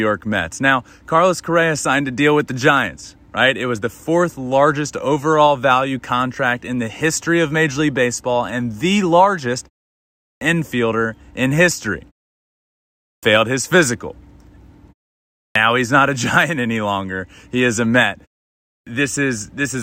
York Mets. Now, Carlos Correa signed a deal with the Giants, right? It was the fourth largest overall value contract in the history of Major League Baseball and the largest infielder in history. failed his physical. now he's not a giant any longer. He is a Met. this is this is